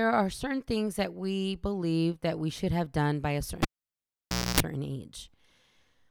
there are certain things that we believe that we should have done by a certain certain age